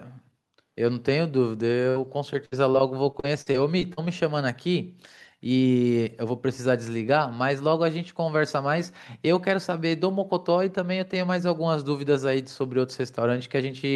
Eu não tenho dúvida, eu com certeza logo vou conhecer. Ô, Mi, estão me chamando aqui e eu vou precisar desligar, mas logo a gente conversa mais. Eu quero saber do Mocotó e também eu tenho mais algumas dúvidas aí de- sobre outros restaurantes que a gente